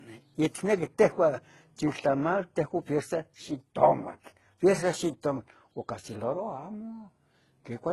yitniqui tehua chiltlama, tehuan fiexah xitomatl, fiexsah xitomatl. Ocachi loro amo, quicua